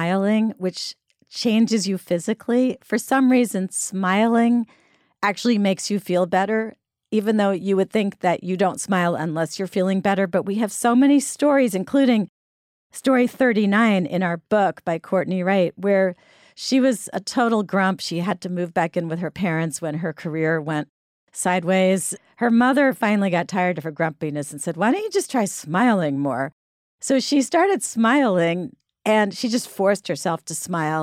smiling, which changes you physically, for some reason, smiling actually makes you feel better even though you would think that you don't smile unless you're feeling better. But we have so many stories, including story 39 in our book by Courtney Wright, where she was a total grump. She had to move back in with her parents when her career went sideways. Her mother finally got tired of her grumpiness and said, Why don't you just try smiling more? So she started smiling and she just forced herself to smile.